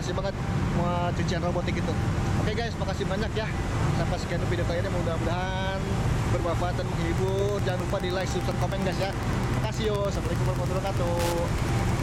banget mau cucian robotik itu oke guys makasih banyak ya sampai sekian video kali ini mudah-mudahan bermanfaat dan menghibur jangan lupa di like subscribe komen guys ya makasih yo assalamualaikum warahmatullahi wabarakatuh